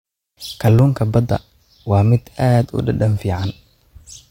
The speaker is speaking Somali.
Kalluunka badda waa mid aad u dhadhan fiican leh.